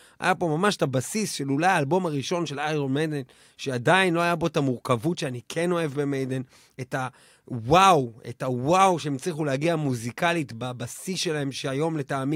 היה פה ממש את הבסיס של אולי האלבום הראשון של איירון מיידן, שעדיין לא היה בו את המורכבות שאני כן אוהב במיידן, את הוואו, את הוואו שהם הצליחו להגיע מוזיקלית בבסיס שלהם, שהיום לטעמי